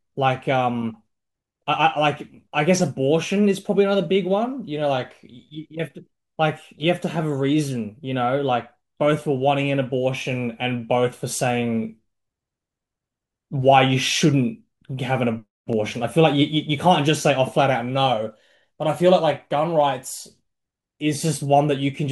Like um I, I like I guess abortion is probably another big one. You know, like you, you have to like you have to have a reason, you know, like both for wanting an abortion and both for saying why you shouldn't have an abortion. I feel like you, you, you can't just say, oh, flat out no. But I feel like like gun rights is just one that you can